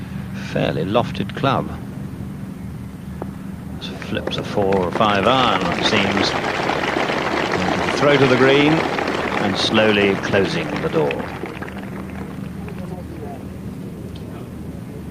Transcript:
lofted club. So flips a four or five iron, it seems. throat of the green and slowly closing the door.